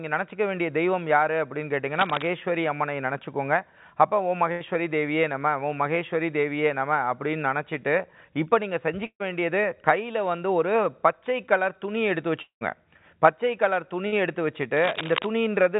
நீங்கள் நினச்சிக்க வேண்டிய தெய்வம் யார் அப்படின்னு கேட்டிங்கன்னா மகேஸ்வரி அம்மனை நினச்சிக்கோங்க அப்போ ஓ மகேஸ்வரி தேவியே நம்ம ஓ மகேஸ்வரி தேவியே நம்ம அப்படின்னு நினச்சிட்டு இப்போ நீங்கள் செஞ்சிக்க வேண்டியது கையில் வந்து ஒரு பச்சை கலர் துணி எடுத்து வச்சுக்கோங்க பச்சை கலர் துணி எடுத்து வச்சுட்டு இந்த துணின்றது